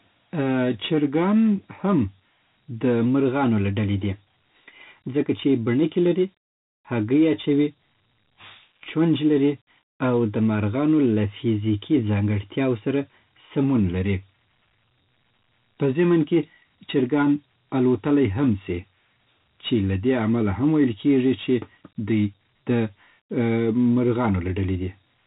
هو، چرګان هم د مارغانو له ډلې دي، ځکه چې بڼکې لري، هګۍ اچوي، چونچ لري او د مارغانو له فزیکي ځانګړتیاوو سره سمون لري. په ضمن کی چرکان الوتلای هم سی جی له دی امله هم ویل کیږی چی دوی د مرغانو له ډلی دی